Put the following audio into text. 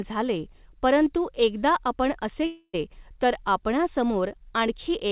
झाले परंतु एकदा आपण असे केले तर आपणासमोर आणखी एक